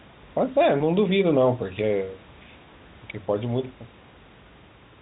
pode ser, não duvido não, porque, porque pode muito,